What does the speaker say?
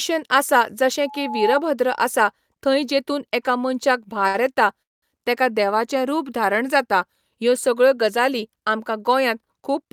आसा जशें की वीरभद्र आसा थंय जेतूंत एका मनश्याक भार येता तेका देवाचें रूप धारण जाता ह्यो सगळ्यो गजालीं आमकां गोंयांत खूब